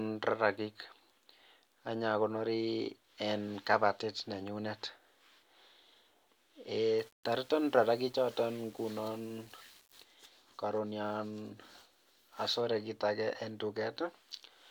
rarakik anyakonorii eng kabatit nenyunet. toreton rarakik choton ngunon karon yo asore kiit age en duket,